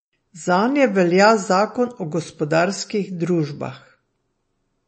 Zanje velja zakon o gospodarskih družbah.